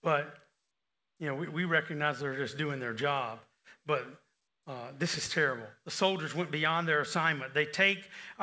But, you know, we, we recognize they're just doing their job. But uh, this is terrible. The soldiers went beyond their assignment. They take